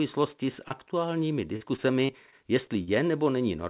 souvislosti s aktuálními diskusemi, jestli je nebo není